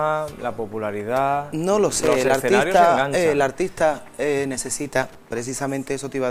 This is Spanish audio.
la popularidad... No lo sé, el, artista, eh, necesita, precisamente eso te iba a